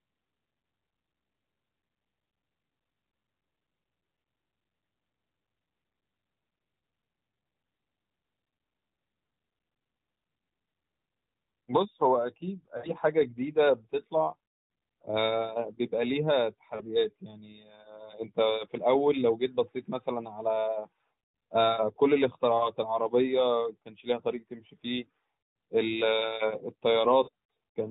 بص هو اكيد حاجة جديدة بتطلع آه بيبقى ليها تحديات يعني آه انت في الاول لو جيت بصيت مثلا على آه كل الاختراعات العربيه كانش ليها طريق تمشي فيه ال- آه، الطيارات كان